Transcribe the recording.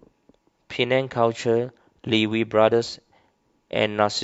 Penang Culture Lee Wee Brothers and